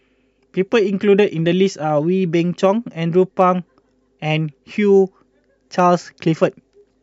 people included in the list are Wee Beng Chong Andrew Phang and Hugh Charles Clifford